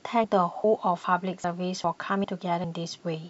thank the whole of Public Service for coming together in this way